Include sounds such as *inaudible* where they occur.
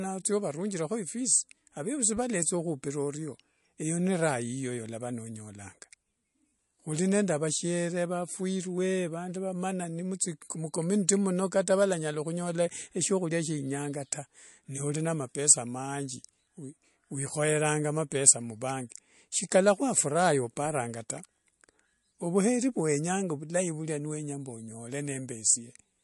othie ovarungirekho ifisi, avevusi waletha ukhupira orio eyo n ira yiyo yawalava nonyolanga. Khuli nende vashiere, vafwirue, vamanani mthicommunity muno kata valanyala khunyola eshiakhulia shie inyanga taa noli na mapesa amanji *hesitation* wikhoyeranga mapesa mbank sikalakhua ifura yualaparanga taa. Ovukheri vwenyanga vhulai vulia vwenyanga mbu onyole, nembesie.